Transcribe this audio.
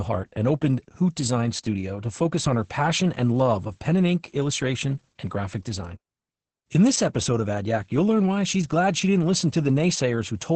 heart and opened Hoot Design Studio to focus on her passion and love of pen and ink, illustration, and graphic design. In this episode of AdYack, you'll learn why she's glad she didn't listen to the naysayers who told